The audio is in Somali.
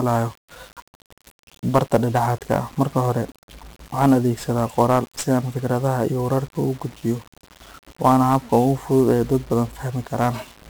barta dhexdhexaadka ah. Marka hore, waxaan adeegsadaa qoraal si aan fikradaha iyo wararka u gudbiyo, waana habka ugu fudud ee dad badan fahmi karaan.